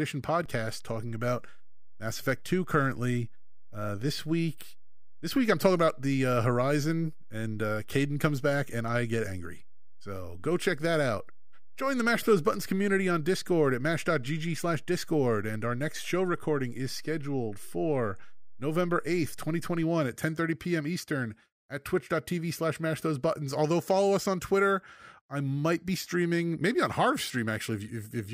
Edition podcast, talking about Mass Effect 2 currently. Uh, this week, this week I'm talking about the uh, Horizon, and uh, Kaidan comes back, and I get angry. So go check that out. Join the Mash Those Buttons community on Discord at mash.gg slash Discord, and our next show recording is scheduled for November 8th, 2021 at 10:30 p.m. Eastern at twitch.tv slash mash those buttons. Although follow us on Twitter. I might be streaming, maybe on Harv stream actually. If you, if, if